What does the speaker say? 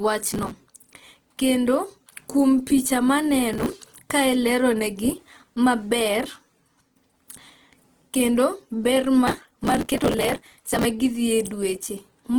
wachno. Kendo kuom picha maneno kae leronegi maber kendo ber mar keto ler sama gidhi e dweche.